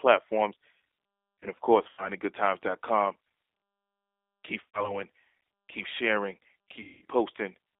platforms. And of course, findinggoodtimes.com. Keep following, keep sharing, keep reposting.